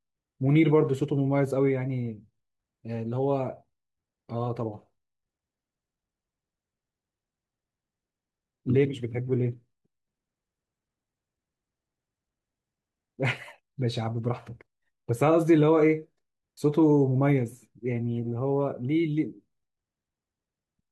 منير برضو صوته مميز قوي يعني آه، اللي هو اه طبعا ليه مش بتحبه ليه ماشي يا عم براحتك بس انا قصدي اللي هو ايه صوته مميز يعني اللي هو ليه ليه